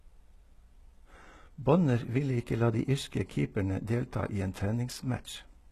Bonner ville ikke la de irske keeperne delta i en treningsmatch.